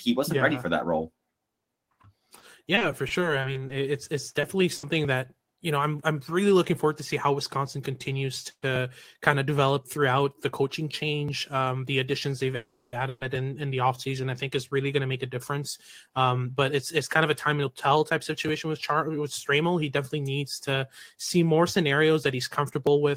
he wasn't yeah. ready for that role. Yeah, for sure. I mean, it's it's definitely something that you know, I'm I'm really looking forward to see how Wisconsin continues to kind of develop throughout the coaching change, um, the additions they've added in in the offseason, I think is really going to make a difference. Um, but it's it's kind of a time will tell type situation with Char with Stramel. He definitely needs to see more scenarios that he's comfortable with.